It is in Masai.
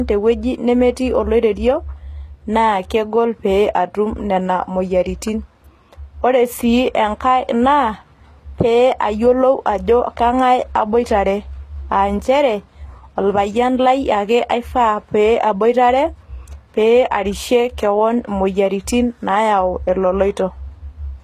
ewueji nemetii olairerio naa kegol paatum Nena moyiaritin. Ore sii engae naa paayiolou ajo engae aboitare aa nchere oripayian Lai ake eifaa naboitare, pee aarishie kewan emoyiaritin naayau eloloito.